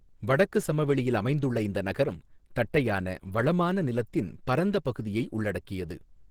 வடக்கு சமவெளியில் அமைந்துள்ள இந்த நகரம், தட்டையான, வளமான நிலத்தின் பரந்த பகுதியை உள்ளடக்கியது.